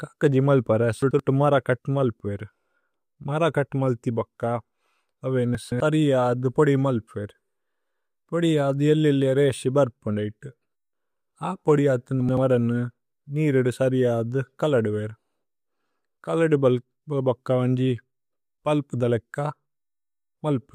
കകജി മല്പര സുരുത്। മരകത് മല്പ്വേരു മരകത് മല്ഥി ബക്ക അവേനി। സരിജദു പോദി മല്പ്വേരു പോദി അധി ഏല്ലിലേ രേസി। ബര്പുന്ദേതു അ പോദി അതിന മരനു നിരിദു സരിജദു। കലദുവേരു കലദു ബക്ക വന്ജി പല്പ് ദലക്ക। മല്പ്വേരു മല്പ്വേരു